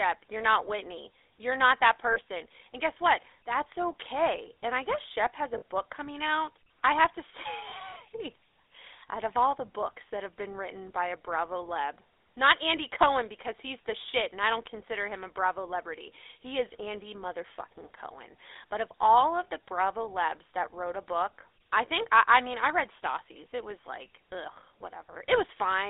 Shep. You're not Whitney. You're not that person. And guess what? That's okay. And I guess Shep has a book coming out. I have to say, out of all the books that have been written by a Bravo Leb, not Andy Cohen because he's the shit and I don't consider him a Bravo celebrity. He is Andy motherfucking Cohen. But of all of the Bravo lebs that wrote a book, I think I, I, mean I read Stassi's. It was like ugh, whatever. It was fine